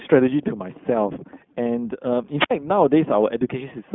strategy to myself and um in fact nowadays our education system